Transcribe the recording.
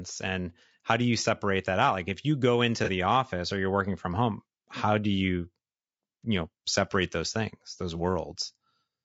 and how do you separate that out? Like if you go into the office or you're working from home, how do you, you know, separate those things, those worlds?